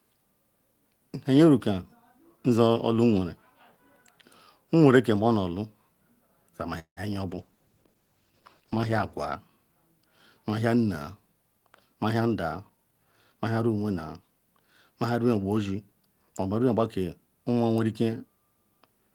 nhe nye ruka nzor olu-nweren, nweren ke ono olu yemahia nye obu mahia agwaa mahia nneya mahia ndaya mahia rumuwene mahia rumuogba ohe obu rumuogba ke nwowerike